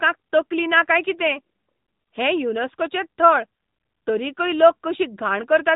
तकली ना काय कितें? हें युनेस्कोचें थळ, तरीकय लोक कशी घाण करतात